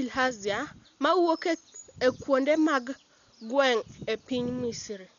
bilharzia ma wuok e kuonde mag gweng' e piny Misri